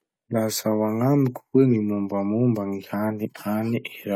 Lazao agnamiko hoe gny mombamomba gny hany agny Iran?